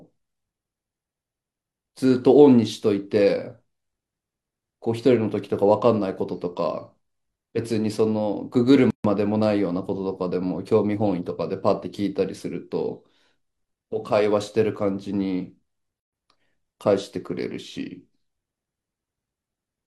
う、ずっとオンにしといて、こう、一人の時とか分かんないこととか、別にその、ググるまでもないようなこととかでも、興味本位とかでパッて聞いたりすると、こう会話してる感じに返してくれるし、